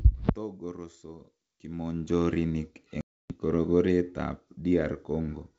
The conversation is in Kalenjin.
Kotorogoso kimonjorinik korogoret ab DR Congo.